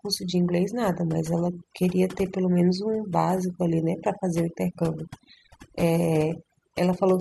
curso de inglês, nada, mas ela queria ter pelo menos um básico ali, né, para fazer o intercâmbio. É, ela falou